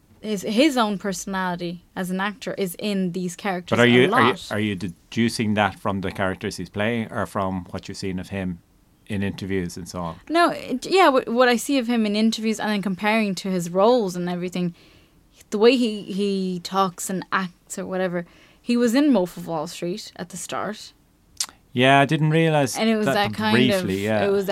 his his own personality as an actor is in these characters. But are you are you, are you deducing that from the characters he's playing or from what you've seen of him in interviews and so on? No, it, yeah, what, what I see of him in interviews and then comparing to his roles and everything, the way he he talks and acts or whatever. He was in Wolf of Wall Street at the start yeah, I didn't realize. And it was that, that kind briefly, of yeah. it was